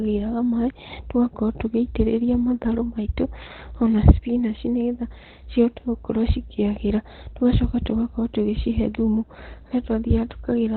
twagĩraga maaĩ, tũgakorwo tũgĩitĩrĩria matharũ maitũ, ona spinanji nĩgetha cigakorwo cikĩagĩra. Tũgacoka tũgakorwo tũgĩcihe thumu, harĩa twathiaga tũkagĩra